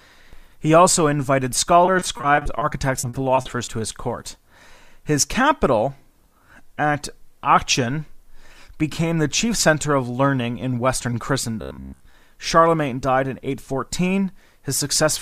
He also invited scholars, scribes, architects, and philosophers to his court. His capital at Aachen became the chief center of learning in Western Christendom. Charlemagne died in 814. His successor